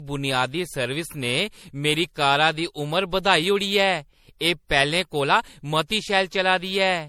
बुनियादी सर्विस ने मेरी कारा दी उमर बधाई ओड़ी ऐ; एह् पैह्‌लें कोला मती शैल चला दी ऐ!